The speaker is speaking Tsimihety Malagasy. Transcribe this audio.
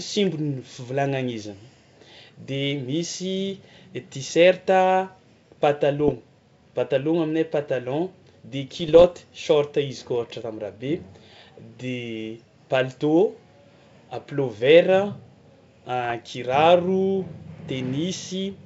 simbo no fivolagnana izy any, de misy tiserta, patalôgno patalôgno aminay patalon de kilaoty short izy koa ôhatra raha am'raha be de palitô, a pull-over a, kiraro, tenisy,